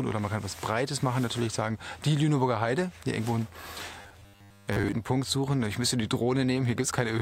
oder man kann was Breites machen, natürlich sagen, die Lüneburger Heide, hier irgendwo einen erhöhten Punkt suchen. Ich müsste die Drohne nehmen, hier gibt es keine